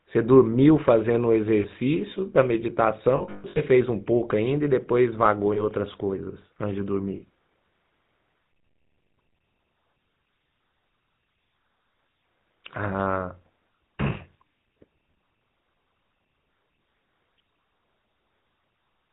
Você dormiu fazendo o exercício da meditação, você fez um pouco ainda e depois vagou outras coisas antes de dormir. Ah,